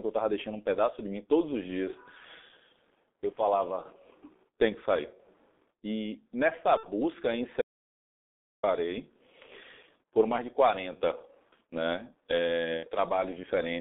que eu estava deixando um pedaço de mim todos os dias. Eu falava, tenho que sair e nessa busca incessante parei. Foram mais de 40 né? É, trabalhos diferentes,